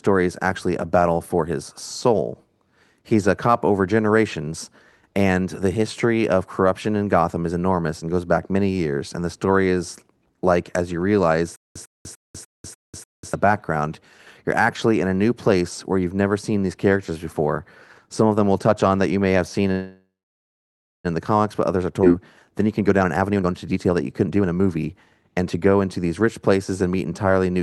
story is actually a battle for his soul. He's a cop over generations, and the history of corruption in Gotham is enormous and goes back many years. And the story is like as you realize the background you're actually in a new place where you've never seen these characters before. Some of them will touch on that you may have seen in the comics, but others are totally new. Then you can go down an avenue and go into detail that you couldn't do in a movie, and to go into these rich places and meet entirely new